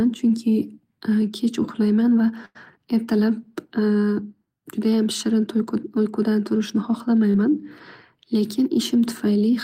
Chunki kech uhlayman. Ertalab judayam shirin uyqudan turishni istamayman. Lekin ishim tufayli